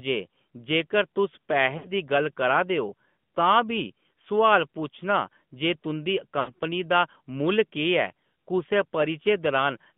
जे जेकर तुस पैहे दी गल्ल करा दे ओ, तां बी सुआल पुच्छना जे तुंʼदी कंपनी दा मुल्ल केह्‌‌ ऐ, कुसै परिचे दुरान